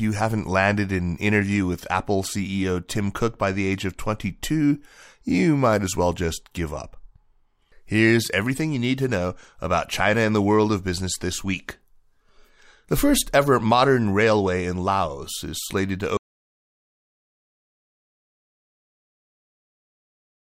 you haven't landed an interview with Apple CEO Tim Cook by the age of 22, you might as well just give up. Here's everything you need to know about China and the world of business this week. The first ever modern railway in Laos is slated to open